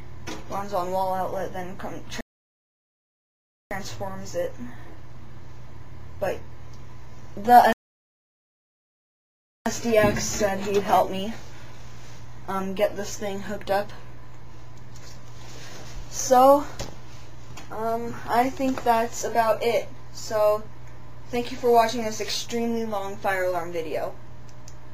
runs on wall outlet, then comes transforms it. But the SDX said he'd help me um, get this thing hooked up. So, um, I think that's about it. So, thank you for watching this extremely long fire alarm video.